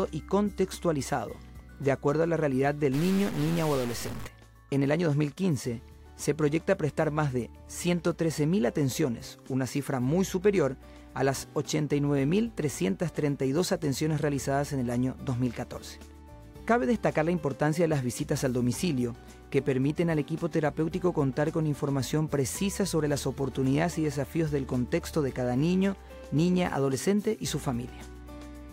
y contextualizado, de acuerdo a la realidad del niño, niña o adolescente. En el año 2015, se proyecta prestar más de 113.000 atenciones, una cifra muy superior a las 89.332 atenciones realizadas en el año 2014. Cabe destacar la importancia de las visitas al domicilio, que permiten al equipo terapéutico contar con información precisa sobre las oportunidades y desafíos del contexto de cada niño, niña, adolescente y su familia.